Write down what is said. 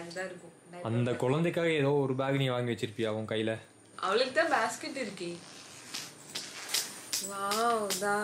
back தான் இருக்கும் அந்த குழந்தைக்காக ஏதோ ஒரு பேக் நீ வாங்கி வச்சிருப்பியா உன் கையில அவளுக்கு தான் பேஸ்கெட் இருக்கே வாவ் தான்